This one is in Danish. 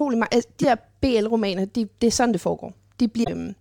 utrolig mange... Altså, der BL-romaner, de, det er sådan, det foregår. De bliver, øhm,